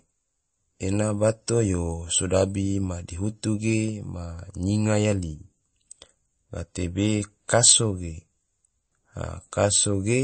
ena bato yo sodabi madihutu ge nyinga yali, gatebe kaso, a kaso ge